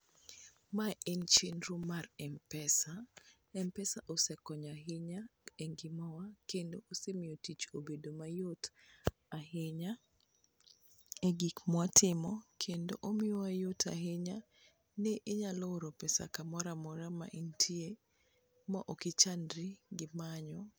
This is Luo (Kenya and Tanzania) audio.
Ma en chenro mar mpesa mpesa osekonyo ahinya e ngima wa kendo osemiyo tich obedo mayot ahinya e gik mwatimo kendo omiyo wa yot ahinya ni inyalo oro pesa kamora mora ma intie ma ok ichandri gimanyo